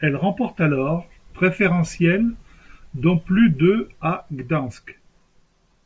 Elle remporte alors préférentiels, dont plus de à Gdańsk.